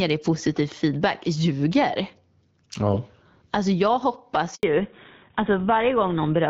ger dig positiv feedback ljuger. Ja. Alltså jag hoppas ju, alltså varje gång någon berömmer